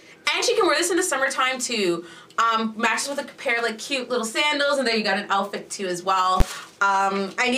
and she can wear this in the summertime too um, matches with a pair of like cute little sandals and then you got an outfit too as well um, I